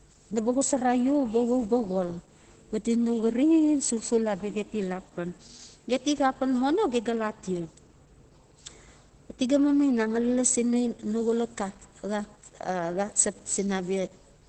naba xosora u uba we uba xoi. Xadi no xarin solsol abia geti la papan geti xa pan mono ge ga la tia, ti ga mamainang ngali lasi no xolot xdot xachep sin abia